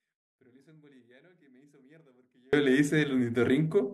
le hice el ornitorrinco